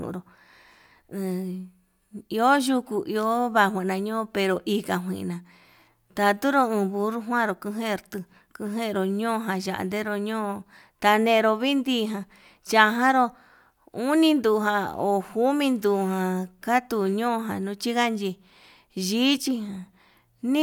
ñonro en iho yuku iho bajuu ñaño'o pero hika njuina ndaturu undu njuaru kujer tuu kujeru ño'o yandero ñoo tanero vindiján, yajanru uni ndujan ho jumi duján katuu ñojan nunchin ndachi yichiján